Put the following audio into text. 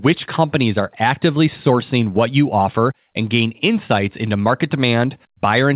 which companies are actively sourcing what you offer and gain insights into market demand, buyer